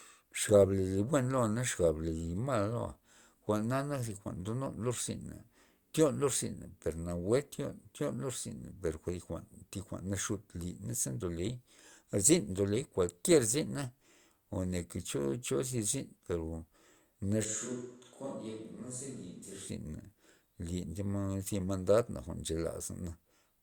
xabla li buen loa xabla li mal loa' jwa'na nak thi jwa'n lo irzyna tyon lo rzyna per nawue tyon per lo rzyna thi thi jwa'n lud lin za a zin ndoliy kualkier zina kone cho cho zi zin per naxut kon yekna naze lyn thi rzyna lin zi ma- mandan na jwa'n nche lazna